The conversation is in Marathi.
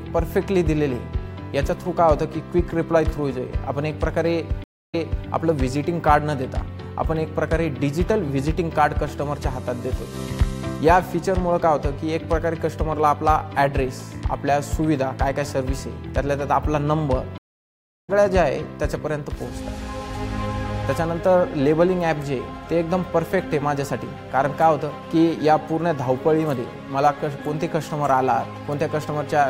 परफेक्टली दिलेली याच्या थ्रू काय होतं की क्विक रिप्लाय थ्रू जे आपण एक प्रकारे आपलं व्हिजिटिंग कार्ड न देता आपण एक प्रकारे डिजिटल व्हिजिटिंग कार्ड कस्टमरच्या हातात देतो या फीचरमुळं काय होतं की एक प्रकारे कस्टमरला आपला ॲड्रेस आपल्या सुविधा काय काय सर्व्हिस आहे त्यातल्या त्यात आपला नंबर सगळ्या ज्या आहे त्याच्यापर्यंत पोहोचतात त्याच्यानंतर लेबलिंग ॲप जे ते एकदम परफेक्ट आहे माझ्यासाठी कारण काय होतं की या पूर्ण धावपळीमध्ये मला कश कोणते कस्टमर आला कोणत्या कस्टमरच्या